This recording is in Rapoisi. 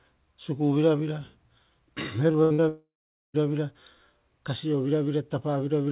suku'u birabira, heruba birabira, birabira, kasi'oo birabira, tapa'a birabira,